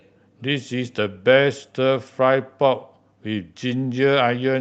this is the best Stir Fry pork with ginger onion